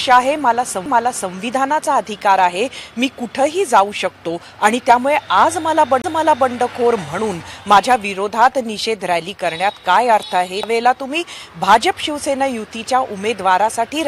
आहे मला संविधानाचा अधिकार आहे मी कुठंही जाऊ शकतो आणि त्यामुळे आज मला बंडखोर म्हणून माझ्या विरोधात निषेध रॅली करण्यात काय अर्थ आहे त्यावेळेला तुम्ही भाजप शिवसेना युतीच्या उमेदवारासाठी